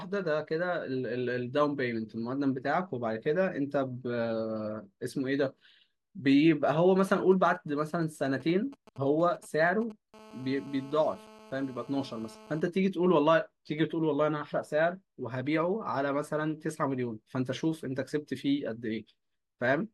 واحدة ده كده الداون بيمنت المقدم بتاعك وبعد كده أنت ب... آه، اسمه إيه ده بيبقى هو مثلا قول بعد مثلا سنتين هو سعره بي... بيتضاعف فاهم بيبقى 12 مثلا فانت تيجي تقول والله تيجي تقول والله انا هحرق سعر وهبيعه على مثلا 9 مليون فانت شوف انت كسبت فيه قد ايه فاهم